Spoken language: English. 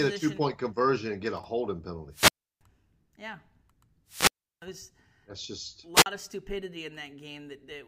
position. a two point conversion and get a holding penalty. yeah. it was. That's just a lot of stupidity in that game that, that